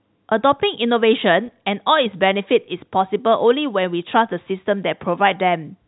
adopting innovation and all its benefit is possible only when we trust the system that provide them